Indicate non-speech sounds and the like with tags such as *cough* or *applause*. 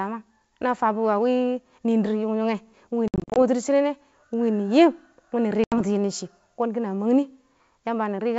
na fabɔ nɪɪn drr, yʊng yʊng nɛ ɪng wɪnɪ bɔtʊ dɪ shɪnɪ nɛ, *noise* ɪng wɪ nɪ yɪm ɪng wɪnɪ rɪkangtɔ yɛnɪ shɪ kɔn kɪna mangnɪ yamba nɪ